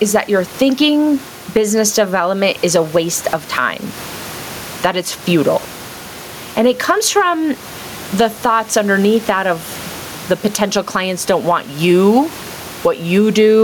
is that you're thinking business development is a waste of time, that it's futile. And it comes from the thoughts underneath that of the potential clients don't want you, what you do,